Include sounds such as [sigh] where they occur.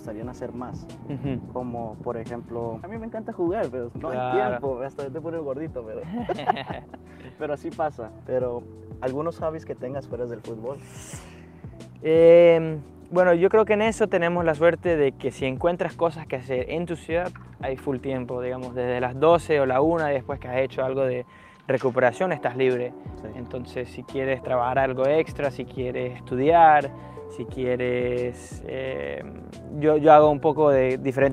gustarían hacer más. Como, por ejemplo, a mí me encanta jugar, pero no hay tiempo, hasta te pone gordito, pero, [laughs] pero así pasa. Pero, ¿algunos hobbies que tengas fuera del fútbol? Em, bueno, yo creo que en eso tenemos la suerte de que si encuentras cosas que hacer en tu ciudad, hay full tiempo, digamos, desde las 12 o la 1 después que has hecho algo de recuperación estás libre. Entonces, si quieres trabajar algo extra, si quieres estudiar, si quieres, em, yo, yo, hago un poco de diferentes